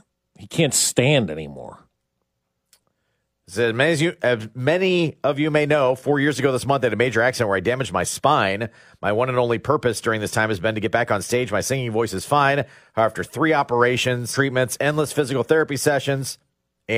He can't stand anymore. As many, as, you, as many of you may know, four years ago this month, I had a major accident where I damaged my spine. My one and only purpose during this time has been to get back on stage. My singing voice is fine. After three operations, treatments, endless physical therapy sessions,